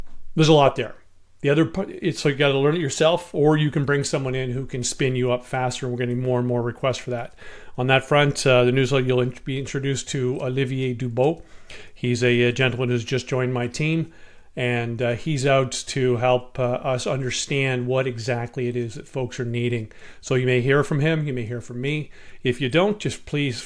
there's a lot there. The other, it's so you got to learn it yourself, or you can bring someone in who can spin you up faster. We're getting more and more requests for that. On that front, uh, the newsletter you'll in be introduced to Olivier Dubois. He's a, a, uh, gentleman who's just joined my team, and uh, he's out to help uh, us understand what exactly it is that folks are needing. So you may hear from him, you may hear from me. If you don't, just please